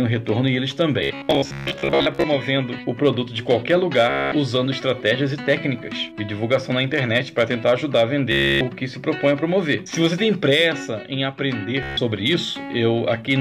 retorno e eles também. Bom, você pode trabalhar promovendo o produto de qualquer lugar usando estratégias e técnicas de divulgação na internet para tentar ajudar a vender o que se propõe a promover. Se você tem pressa em aprender sobre isso, eu aqui